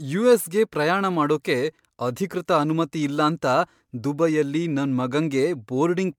ಯು.ಎಸ್.ಗೆ ಪ್ರಯಾಣ ಮಾಡೋಕೆ ಅಧಿಕೃತ ಅನುಮತಿ ಇಲ್ಲಾಂತ ದುಬೈಯಲ್ಲಿ ನನ್ ಮಗಂಗೆ ಬೋರ್ಡಿಂಗ್